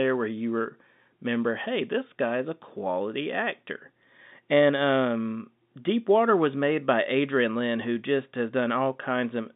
there where you remember, hey, this guy's a quality actor. And um, Deep Water was made by Adrian Lyne, who just has done all kinds of,